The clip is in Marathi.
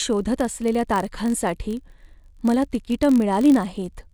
शोधत असलेल्या तारखांसाठी मला तिकिटं मिळाली नाहीत.